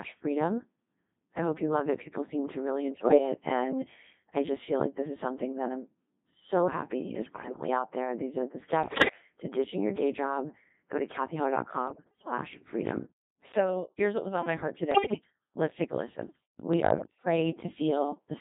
freedom I hope you love it. People seem to really enjoy it. And I just feel like this is something that I'm so happy is finally out there. These are the steps to ditching your day job. Go to kathyheller.com slash freedom. So here's what was on my heart today. Let's take a listen. We are afraid to feel the